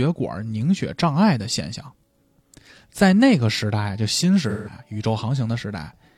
管凝血障碍的现象，在那个时代，就新时代宇宙航行的时代，